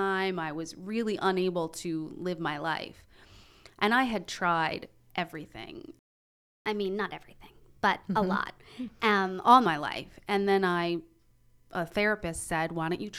time. I was really unable to live my life. And I had tried everything. I mean, not everything but mm-hmm. a lot um, all my life. And then I, a therapist said, why don't you